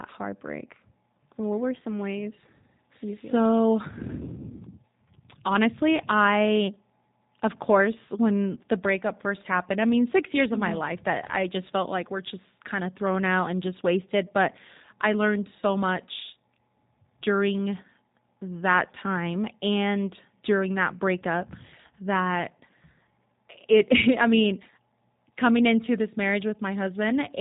that heartbreak? Or what were some ways? So, honestly, I of course, when the breakup first happened, I mean, six years of my mm-hmm. life that I just felt like we're just kind of thrown out and just wasted. But I learned so much during that time and during that breakup that it i mean coming into this marriage with my husband